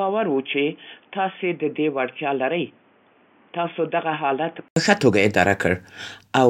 باور و چې تاسې د دې وړتیا لرئ. تاسو دا حالت په ښه توګه اداره کړ او